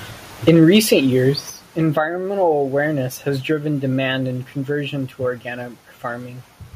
In recent years, environmental awareness has driven demand and conversion to organic farming.